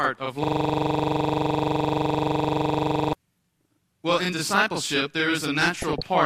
of Well, in discipleship, there is a natural part